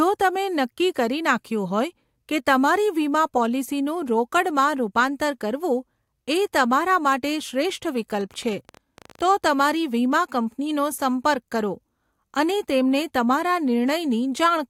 જો તમે નક્કી કરી નાખ્યું હોય કે તમારી વીમા પોલિસીનું રોકડમાં રૂપાંતર કરવું એ તમારા માટે શ્રેષ્ઠ વિકલ્પ છે, તો તમારી વીમા કંપનીનો સંપર્ક કરો અને તેમને તમારા નિર્ણયની જાણ